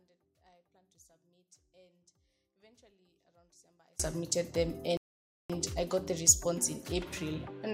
submitted them and I got the response in April. When